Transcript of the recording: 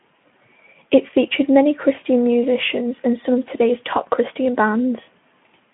It featured many Christian musicians and some of today's top Christian bands.